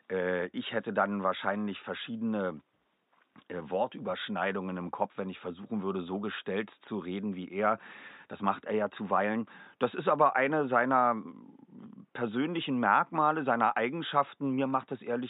Äh, ich hätte dann wahrscheinlich verschiedene äh, Wortüberschneidungen im Kopf, wenn ich versuchen würde, so gestellt zu reden wie er. Das macht er ja zuweilen. Das ist aber eine seiner persönlichen Merkmale, seiner Eigenschaften. Mir macht das ehrlich